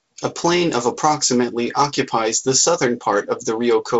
A plain of approximately occupies the southern part of the Rio